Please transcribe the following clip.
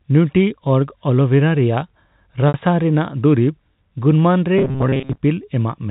ᱱᱤᱣᱴᱨᱤᱚᱨᱜ ᱟᱞᱳᱵᱷᱮᱨᱟ ᱨᱮᱭᱟᱜ ᱨᱟᱥᱟ ᱨᱮᱱᱟᱜ ᱫᱩᱨᱤᱵᱽ ᱜᱩᱱᱢᱟᱱ ᱨᱮ ᱢᱚᱲᱮ ᱤᱯᱤᱞ ᱮᱢᱟᱜ